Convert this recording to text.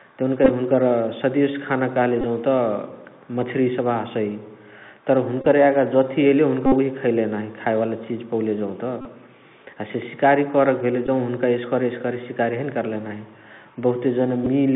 देउनकही हुनुकर सदियोसे खाना कहाँले जौत माछारिया सबह हसइ । तर हुन्करा यागा जथी एले हुन्का उहे खैलही नाही खाए वाला चिजु पौले जौत । हसे सिकारी करके भेले हुन्का एस्करे एस्करे सिकारी हैने कर्लही नाही । बहुते जना मिलके